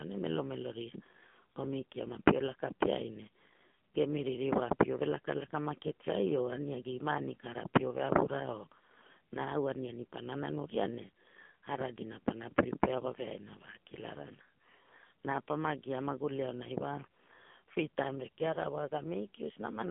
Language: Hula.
ne melomelo ria, ami kiama pio laka piai ne gemi ririwa pio ve lakalaka maketiai or ariagi ma ani kara pio veavu ra or na au aniani para nanu ria ne ara dina pana pripe wa veaina ava kilarana na pama gia maguli ajna wa fri taim rekeara wa ga meik ius namanama